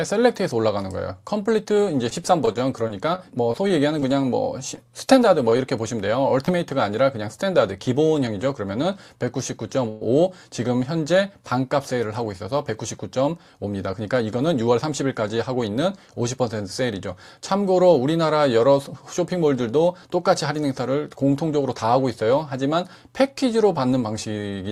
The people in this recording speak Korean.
셀렉트에서 올라가는 거예요 컴플리트 이제 13 버전 그러니까 뭐 소위 얘기하는 그냥 뭐 스탠다드 뭐 이렇게 보시면 돼요 얼티메이트가 아니라 그냥 스탠다드 기본형이죠 그러면은 199.5 지금 현재 반값 세일을 하고 있어서 199.5입니다 그러니까 이거는 6월 30일까지 하고 있는 50% 세일이죠 참고로 우리나라 여러 쇼핑몰들도 똑같이 할인 행사를 공통적으로 다 하고 있어요 하지만 패키지로 받는 방식이기